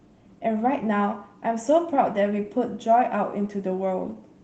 and right now I'm so proud that we put joy out into the world